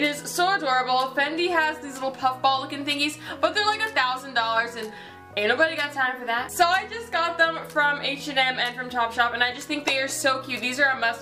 is so adorable. Fendi has these little puffball looking thingies, but they're like a $1,000 and Ain't nobody got time for that. So I just got them from H&M and from Topshop and I just think they are so cute. These are a